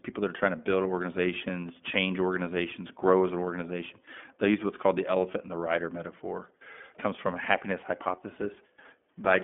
people that are trying to build organizations, change organizations, grow as an organization. They use what's called the elephant and the rider metaphor. It comes from a happiness hypothesis by